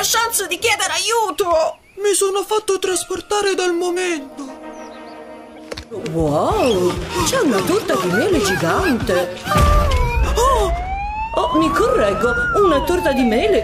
chance di chiedere aiuto. Mi sono fatto trasportare dal momento. Wow, c'è una torta di miele gigante. Oh! Oh, mi correggo, una torta di mele